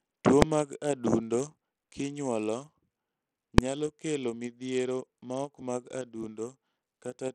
Tuo mag adundo kinyuolo (kon-JEN-ih-tal) nyalo kelo midhiero moko mag adundo, kaka